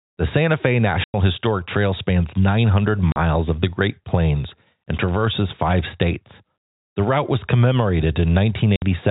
The Santa Fe National Historic Trail spans 900 miles of the Great Plains and traverses five states. The route was commemorated in 1987